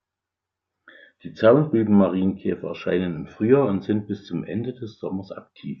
Die Zaunrüben-Marienkäfer erscheinen im Frühjahr und sind bis zum Ende des Sommers aktiv.